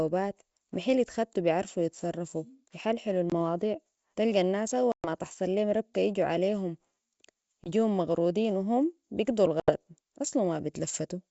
حوبات محيل يتخدوا بيعرفوا يتصرفوا في بحلحلو المواضيع تلقى الناس أول ما تحصل ليه ربكة يجوا عليهم يجيهم مغروضين وهم بيقضوا الغرض أصلو ما بيتلفتوا